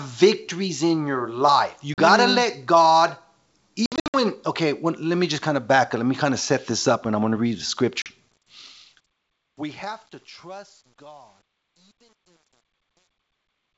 victories in your life. You got to mm-hmm. let God, even when, okay, when, let me just kind of back, let me kind of set this up and I'm going to read the scripture. We have to trust God even in the midst